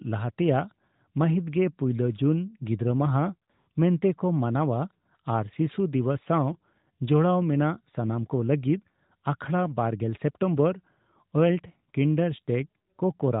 ᱞᱟᱦᱟᱛᱮᱭᱟᱜ ᱢᱟᱹᱦᱤᱛ ᱜᱮ ᱯᱩᱭᱞᱟᱹ ᱡᱩᱱ ᱜᱤᱫᱽᱨᱟᱹ ᱢᱟᱦᱟ ᱢᱮᱱᱛᱮᱠᱚ ᱢᱟᱱᱟᱣᱟ ᱟᱨ ᱥᱤᱥᱩ ᱫᱤᱵᱚᱥ ᱥᱟᱣ ᱡᱚᱲᱟᱣ ᱢᱮᱱᱟᱜ ᱥᱟᱱᱟᱢ ᱠᱚ ᱞᱟᱹᱜᱤᱫ ᱟᱠᱷᱚᱲᱟ ᱵᱟᱨᱜᱮᱞ ᱥᱮᱹᱯᱴᱮᱹᱢᱵᱚᱨ (ᱳᱭᱮᱹᱞᱴᱠᱤᱱᱰᱟᱨᱴᱮᱹᱜ) ᱠᱚ ᱠᱚᱨᱟᱣᱟ